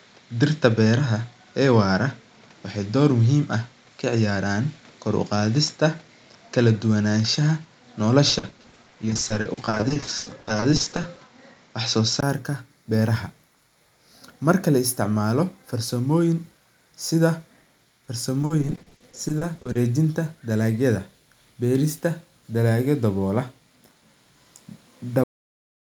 dirta beeraha ee wara waxee dor muhiim ah ka ciyaran kor u qadhista kala duwanashaha nolosha iyo sara u qadhista wax sosarka beeraha, marka laisticmalo sawaboyin sitha warejinta dalagyaada beerista dalagya dawola